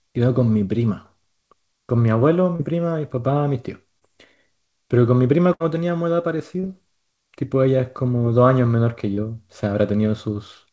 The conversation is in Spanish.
iba con mi prima. Con mi abuelo, mi prima, mis papás, mis tíos. Pero con mi prima como teníamos edad parecida, Tipo, ella es como dos años menor que yo. O sea, habrá tenido sus